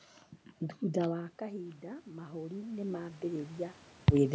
Thutha wa kahinda, mahũri nĩ mambĩrĩria gwĩtheria.